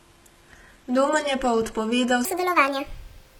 Domen je pa odpovedal sodelovanje.